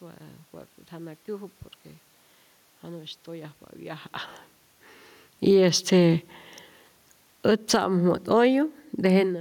wa wa'kät jana kyuju, por que janu'sy toyajpa wyaja', y este ät tza'mojmät oyu, tejenä